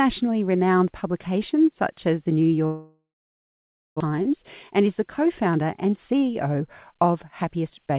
internationally renowned publications such as the New York Times and is the co founder and CEO of Happiest